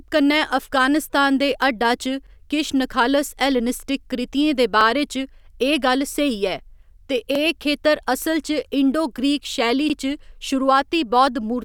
कन्नै अफगानिस्तान दे हड्डा च किश नखालस हेलेनिस्टिक कृतियें दे बारे च एह्‌‌ गल्ल स्हेई ऐ, ते एह्‌‌ खेतर असल च इंडो ग्रीक शैली च शुरुआती बौद्ध